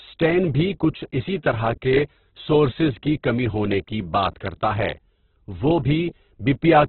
station بھی کچھ اسی طرح کے سورسیز کی کمی ہونے کی بات کرتا ہے، وہ بھی بپِیاکا